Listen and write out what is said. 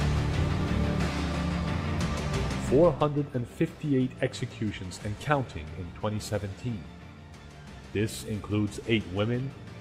458 executions and counting in 2017. This includes eight women